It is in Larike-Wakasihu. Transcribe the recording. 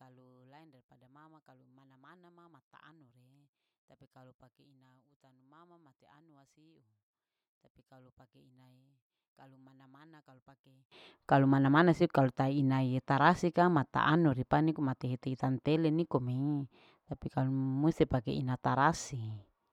kalu laen daripda mama kalu mana. mana ma mata anue tapi kalu pake ian utanu mama mate anua siu tapi kalu pake inae kalu mana. mana kalu pake kalu mana. mana si kau tai inae tarasi kang mata anu rianu kuamte tele nikome tapi kalu muste pake ina tarasi.